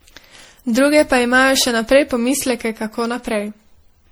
Druge pa imajo še naprej pomisleke, kako naprej.